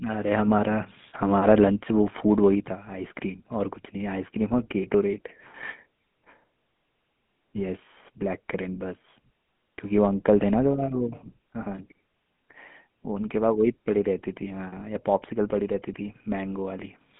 अरे हमारा हमारा लंच वो फूड वही था आइसक्रीम और कुछ नहीं आइसक्रीम और गेटोरेट यस ब्लैक करेंट बस क्योंकि वो अंकल थे ना जो वो हाँ वो उनके पास वही पड़ी रहती थी हाँ या पॉप्सिकल पड़ी रहती थी मैंगो वाली